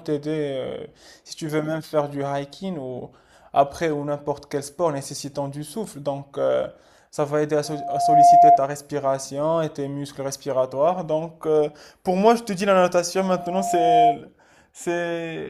t'aider euh, si tu veux même faire du hiking ou après ou n'importe quel sport nécessitant du souffle. Donc, euh, ça va aider à, so- à solliciter ta respiration et tes muscles respiratoires. Donc, euh, pour moi, je te dis la natation maintenant, c'est c'est